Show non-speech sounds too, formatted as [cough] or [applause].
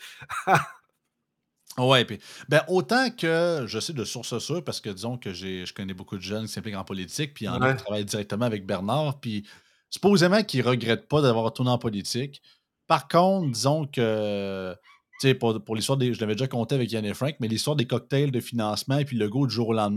[laughs] Oui, puis ben, autant que je sais de source sûre, parce que disons que je connais beaucoup de jeunes qui s'impliquent en politique, puis en ouais. travaillent directement avec Bernard, puis supposément qu'ils ne regrettent pas d'avoir tourné en politique. Par contre, disons que pour, pour l'histoire des. Je l'avais déjà compté avec Yann et Frank, mais l'histoire des cocktails de financement et puis le du jour au lendemain